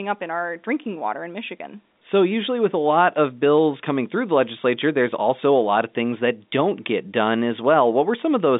up in our drinking water in Michigan. So, usually, with a lot of bills coming through the legislature, there's also a lot of things that don't get done as well. What were some of those